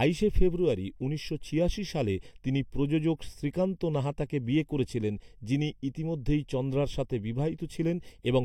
বাইশে ফেব্রুয়ারি উনিশশো ছিয়াশি সালে, তিনি প্রযোজক শ্রীকান্ত নাহাতাকে বিয়ে করেছিলেন, যিনি ইতিমধ্যেই চন্দ্রার সাথে বিবাহিত ছিলেন এবং